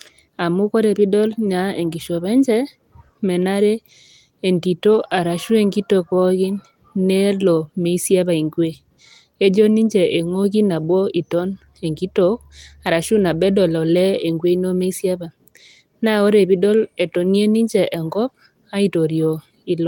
, amu ore pee idol naa enkishopo enye, menare entito arashu enkitok pooki nelo meisiepa enkue, ejo ninche eng'wokki nabo iton enkitok, arashu nabo edol olee enkwe ino meisiepa. Naa ore pee idol etonie ninche enkop aitorio naa ilo